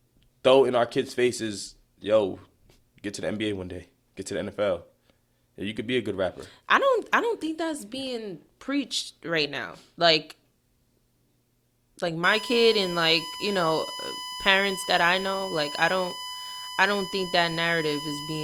throw in our kids' faces, yo, get to the NBA one day get to the NFL. Yeah, you could be a good rapper. I don't I don't think that's being preached right now. Like like my kid and like, you know, parents that I know, like I don't I don't think that narrative is being